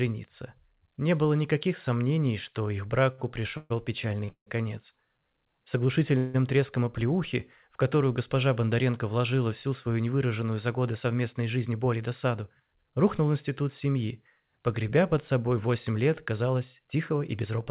жениться. Не было никаких сомнений, что их браку пришел печальный конец. С оглушительным треском оплеухи, в которую госпожа Бондаренко вложила всю свою невыраженную за годы совместной жизни боль и досаду – рухнул институт семьи, погребя под собой восемь лет, казалось, тихого и безропотного